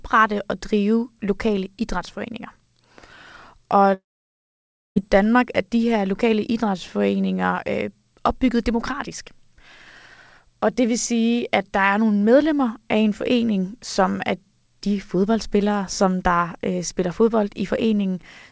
oprette og drive lokale idrætsforeninger. Og Danmark, er de her lokale idrætsforeninger øh, opbygget demokratisk. Og det vil sige, at der er nogle medlemmer af en forening, som er de fodboldspillere, som der øh, spiller fodbold i foreningen,